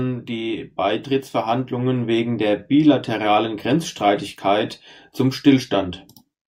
die Beitrittsverhandlungen wegen der bilateralen Grenzstreitigkeit zum Stillstand.